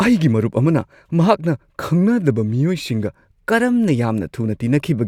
ꯑꯩꯒꯤ ꯃꯔꯨꯞ ꯑꯃꯅ ꯃꯍꯥꯛꯅ ꯈꯪꯅꯗꯕ ꯃꯤꯑꯣꯏꯁꯤꯡꯒ ꯀꯔꯝꯅ ꯌꯥꯝꯅ ꯊꯨꯅ ꯇꯤꯟꯅꯈꯤꯕꯒꯦ